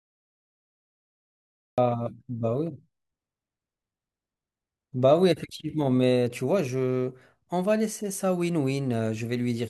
Bah, bah oui. Bah oui, effectivement, mais tu vois, je... on va laisser ça win-win. Euh, Je vais lui dire,